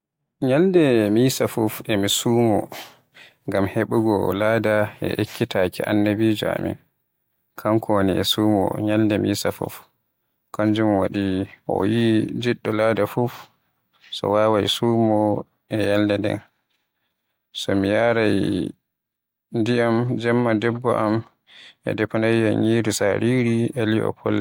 Nyalde Misa fuf e sumo, ngam heɓugo laada e ekkitaaki annabijo amin. Kanko woni e sumo nyalde Misa fuf, kanjum wadi O yi njiɗɗo laada fuf so wawai sumo e nyalde nden. So mi yaraay ndiyam jemma debbo am e defaanayam nyiri tsariri e li'o folle